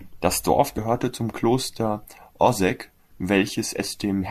Das Dorf gehörte zum Kloster Ossegg, welches es den